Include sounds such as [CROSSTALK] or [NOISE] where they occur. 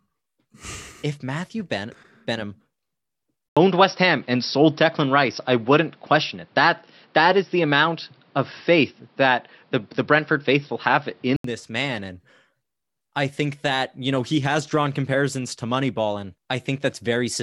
[LAUGHS] if Matthew ben- Benham owned West Ham and sold Declan Rice, I wouldn't question it. That that is the amount of faith that the, the Brentford faithful have in this man. And I think that, you know, he has drawn comparisons to Moneyball. And I think that's very